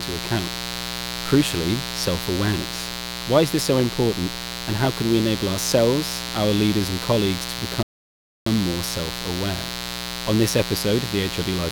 into account. Crucially, self awareness. Why is this so important, and how can we enable ourselves, our leaders, and colleagues to become more self aware? On this episode of the HRD Live